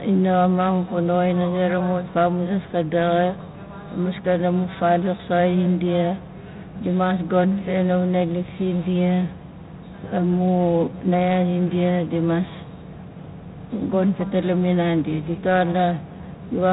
inaxamang kuna woxin amu zera mu famuzas ka daxa maskana mu fal zaksaxai sindia di mas gon fatalim amu naalik sindia amu nayaya zindia di mas gon fatalim nandi ditwa ra vawa